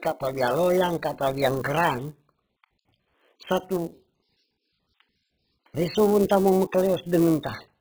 kapa wia loyang kapa wiang kerang satu risuun tamun makeleos dendeng ta